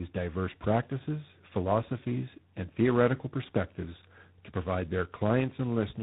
diverse practices, philosophies, and theoretical perspectives to provide their clients and